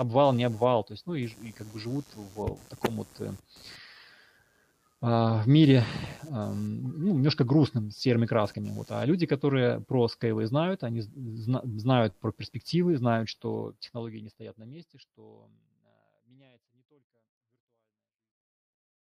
обвал, не обвал, то есть, ну, и, и как бы живут в, в таком вот а, в мире ну, немножко грустным, с серыми красками. Вот. А люди, которые про Skyway знают, они зна знают про перспективы, знают, что технологии не стоят на месте, что э, меняется не только виртуальная жизнь, вот как вот